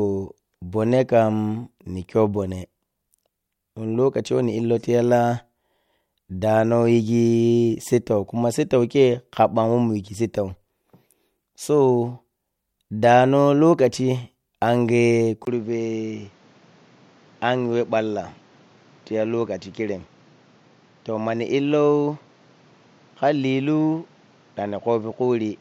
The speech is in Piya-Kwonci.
bonne kham ni kyow bonne lokachi wo ni illoww tiya lah, dano yi ghi sittaw khuma sittaw kyaiyi kha ɓabg wo mun yisi sittaw, so dano lokachi anghighi kurba anghi wo ɓallom tiya lokachi kirem, to mani illow kha lilu do ɗan ni kwobi khuri,